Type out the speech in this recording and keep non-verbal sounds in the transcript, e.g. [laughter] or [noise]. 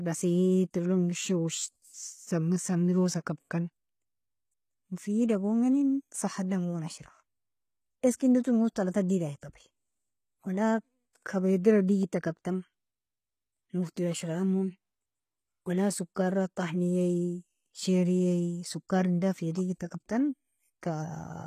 basiet trilogo ingir [hesitation] samir samirosa kabkan mufidagonganin sahadangon ashra eskindoto salatat digda kabi, wala kabaidira digita kabtam nurti ashramun wala sokarra, tahniyei sheeriyei, sokkarndafia digita kabtam ika